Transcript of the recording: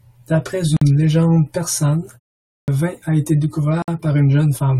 D'après une légende persane, vin a été découvert par une jeune femme.